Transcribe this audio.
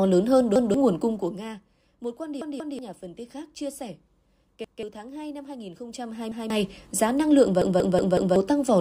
lớn hơn đối với nguồn cung của Nga, một quan điểm được các nhà phân tích khác chia sẻ. Kể từ tháng 2 năm 2022, giá năng lượng và lương thực toàn cầu tăng vọt,